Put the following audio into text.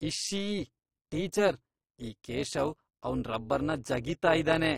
ಇಶ್ಶೀ! Teacher, ಈ ಕೇಶವ್ ಅವ್ನ್ ರಬ್ಬರ್ನ ಜಗೀತಾ ಇದಾನೆ.